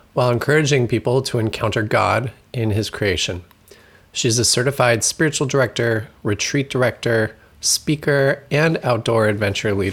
while encouraging people to encounter God in His creation. She's a certified spiritual director, retreat director, speaker, and outdoor adventure leader